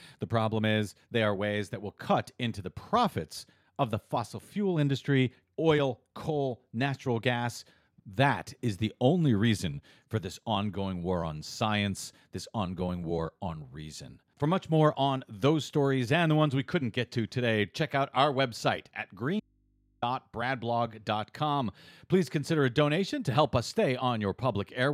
The problem is, they are ways that will cut into the profits of the fossil fuel industry, oil, coal, natural gas. That is the only reason for this ongoing war on science, this ongoing war on reason. For much more on those stories and the ones we couldn't get to today, check out our website at greennews.bradblog.com. Please consider a donation to help us stay on your public